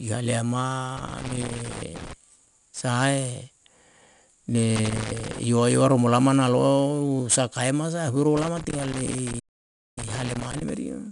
Ia lea ma ni sae ni io io ru mu lama na lo'o sakae masa huru lama tinggal lei halema ni merio